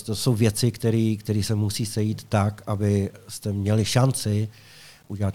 to jsou věci, které se musí sejít tak, aby jste měli šanci udělat